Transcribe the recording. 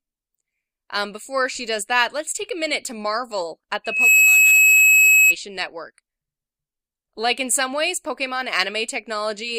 Um, before she does that, let's take a minute to marvel at the Pokemon Center's communication network. Like in some ways, Pokemon anime technology